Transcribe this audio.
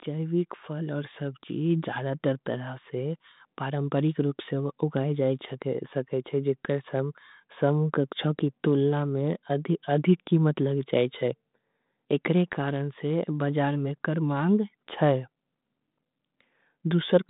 जैविक फल आऊर सब्जी पारंपरिक रूप से। उगाई जा सके छे दूसरा सब्जी के तुलना में। अधिक कीमत लगे जाई छे एकरे कारण से। बाजार में एकर मांग छे